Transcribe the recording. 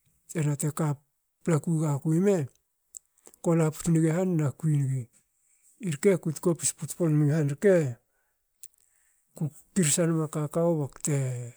hena te ka paplaku gakui me. kolaputs nigi han nakui nigi. irke ku tkopis puts pomni han. ku kirsa lba kakou bakte